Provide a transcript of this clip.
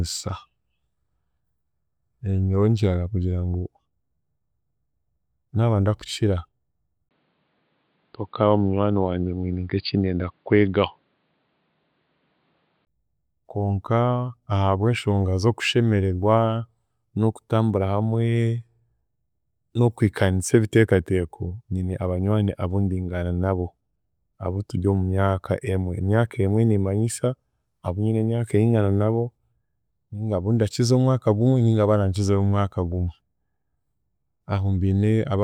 nyowe nkiraga kugira ngu naaba ndakukira, tokaaba munywani wangye ngu hiine nk'eki ndenda kukwegaho konka ahabw'eshonga z'okushemeregwa n'okutambura hamwe n'okuhikanisa ebitekateko, nyine abanywani abundingana nabo, abuturyo omu myaka emwe, emyaka emwe niimanyisa abuunyine emyaka ndingana nabo ninga abundakiza omwaka gumwe ninga barankizayo omwaka gumwe abo mbiine